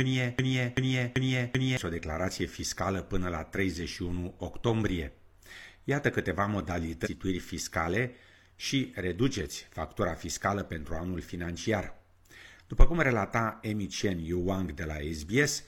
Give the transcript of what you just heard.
iunie, o declarație fiscală până la 31 octombrie. Iată câteva modalități restituiri fiscale și reduceți factura fiscală pentru anul financiar. După cum relata Chen Yuang de la SBS,